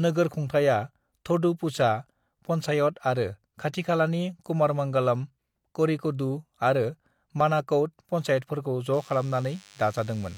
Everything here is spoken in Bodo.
"नोगोरखुंथाया थोडुपुझा पन्चायत आरो खाथिखालानि कुमारमंगलम, करिकोडु आरो मनाकौड पन्चायतफोरखौ ज' खालामनानै दाजादोंमोन।"